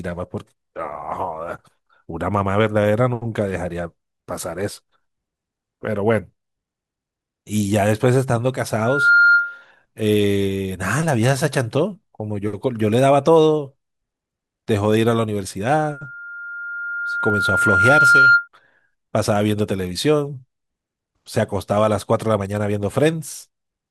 nada más porque... No, joda. Una mamá verdadera nunca dejaría pasar eso. Pero bueno, y ya después estando casados, eh, nada, la vida se achantó. Como yo, co- yo le daba todo. dejó de ir a la universidad, se comenzó a flojearse, pasaba viendo televisión, se acostaba a las 4 de la mañana viendo Friends